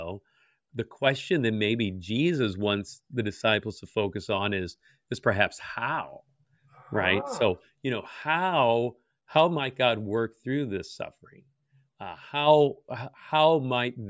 though, the question that maybe Jesus wants the disciples to focus on is is perhaps how, right? Ah. So you know how how might God work through this suffering? Uh, how how might